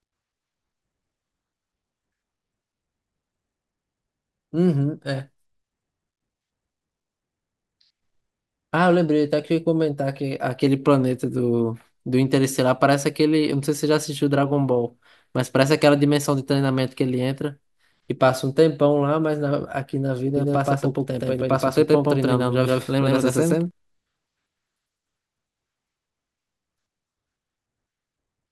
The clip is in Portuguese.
Uhum, é. Ah, eu lembrei, até que eu ia comentar que aquele planeta do, do Interestelar parece aquele. Eu não sei se você já assistiu Dragon Ball, mas parece aquela dimensão de treinamento que ele entra e passa um tempão lá, mas na- aqui na vida passa pouco tempo. Ele passa um tempão treinando. Já lembra dessa cena?